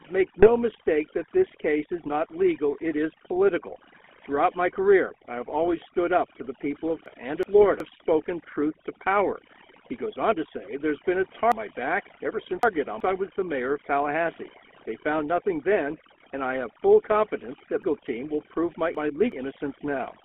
Make no mistake that this case is not legal, it is political. Throughout my career, I have always stood up for the people of Florida and have spoken truth to power. He goes on to say, There's been a target on my back ever since I was the mayor of Tallahassee. They found nothing then, and I have full confidence that my legal team will prove my innocence now.